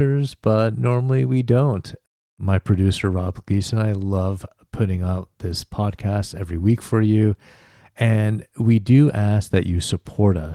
but normally we don't. My producer, Rob Gleason, and I love putting out this podcast every week for you. And we do ask that you support